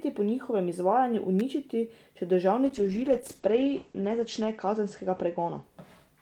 leti po njihovem izvajanju uničiti, če državni tožilec prej ne začne kazenskega pregona.